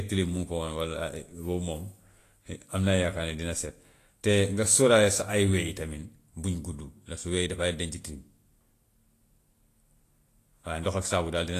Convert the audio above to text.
tilim mu ngi fa woon wallaahi boobu moom am naa yaakaar ne dina set. Te nga sóoraale sa ay we yi tamin bu ñu gudd, ndax su we yi dafay denc tilim. Waa ndox ak saabu daal dina